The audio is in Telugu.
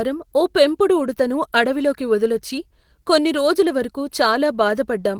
వారం ఓ పెంపుడు ఉడుతను అడవిలోకి వదిలొచ్చి, కొన్ని రోజుల వరకు చాలా బాధపడ్డాం.